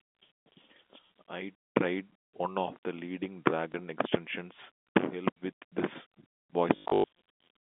I tried one of the leading Dragon extensions to help with this, Voice Code.